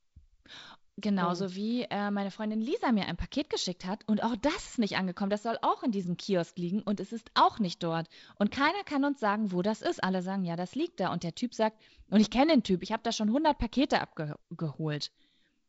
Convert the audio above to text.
Genauso oh. wie äh, meine Freundin Lisa mir ein Paket geschickt hat und auch das ist nicht angekommen. Das soll auch in diesem Kiosk liegen und es ist auch nicht dort. Und keiner kann uns sagen, wo das ist. Alle sagen, ja, das liegt da. Und der Typ sagt, und ich kenne den Typ, ich habe da schon 100 Pakete abgeholt.